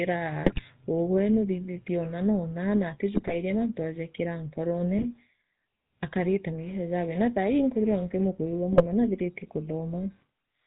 kumwira ugwe nuuthithitie oona noona naatiju kaina mantu ajeekira nkorone akarite maisha jawe na thaaii inkwithirua nkimugwirua mono naathiritii kuthora